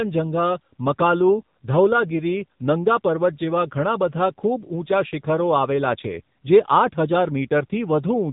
કંચનજંગા, મકાલૂ, ઘૌલાગિરી, નંગા પર્વત જેવા ઘણાંબધાં ખૂબ ઊંચા શિખરો આવેલા છે જે આઠ હજાર મીટરથી વધુ